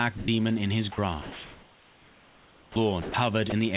demon in his grasp. Lorn hovered in the